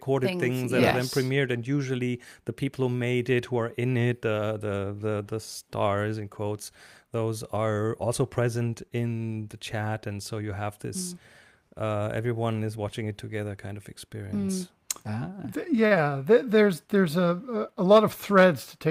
things, things that yes. are then premiered. And usually the people who made it, who are in it, uh, the the the stars in quotes, those are also present in the chat. And so you have this. Mm. Uh, everyone is watching it together kind of experience. Mm. Ah. Th- yeah, th- there's there's a, a lot of threads to take